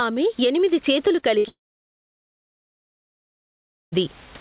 ఆమె ఎనిమిది చేతులు కలిగి,